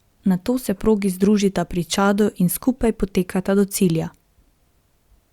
Nato se progi združita pri Čadu in skupaj potekata do cilja.